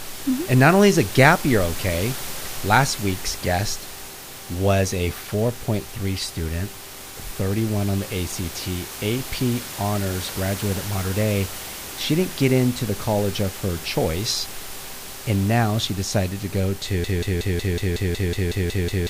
Mm-hmm. And not only is a gap year okay, last week's guest was a 4.3 student 31 on the ACT, AP honors graduate at Mater Dei. She didn't get into the college of her choice, and now she decided to go to